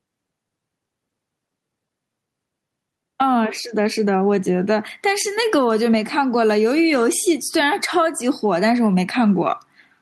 嗯，是的，是的，我觉得，但是那个我就没看过了。鱿鱼游戏虽然超级火，但是我没看过。